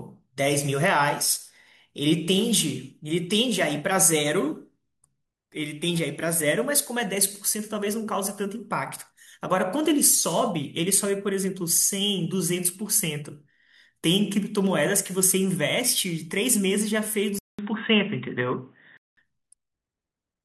dez mil reais, ele tende, ele tende a ir para zero, ele tende a ir para zero, mas como é 10%, talvez não cause tanto impacto. Agora, quando ele sobe, ele sobe, por exemplo, cem, duzentos por cento. Tem criptomoedas que você investe de três meses já fez duzentos por cento entendeu?